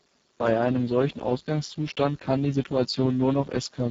Bei einem solchen Ausgangszustand kann die Situation nur noch eskalieren.